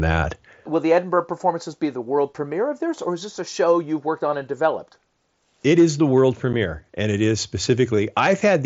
that. Will the Edinburgh performances be the world premiere of theirs, or is this a show you've worked on and developed? It is the world premiere, and it is specifically. I've had